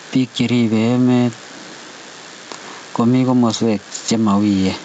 Biko cheribe emet komi komoswek chemawien